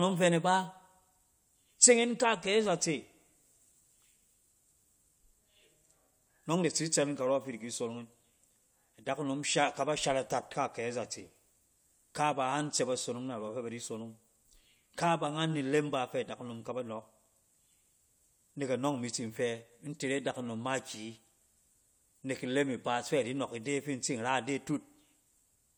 fɛ niba tseng yin kaakyɛ ɛzatse nong da tsi tsɛt yin karɔ fidi ki sonong yin. Adakunom sha-akaba sharatat kaakyɛ azatse. Ka ba ngan tsɛ ba sonong narɔ fɛ ba di sonong, ka ba ngan ni ilem ba fɛ dakunom ka ba nɔɔk. Nek anɔng imi tsin fɛ intere dakunom makiyi nek ilem ibaas fɛ adi nɔk ide fin tsin ra tutu.